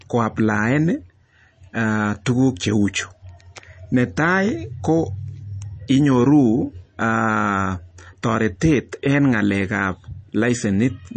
koapplian eng tukuk cheu chu. Nebo tai ko inyoru toretet eng ng'alekab lesienit